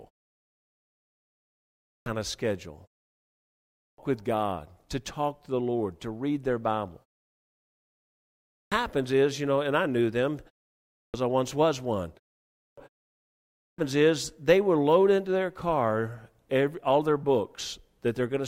kind of schedule, with God, to talk to the Lord, to read their Bible. happens is, you know, and I knew them I once was one. happens is they will load into their car every, all their books that they're going to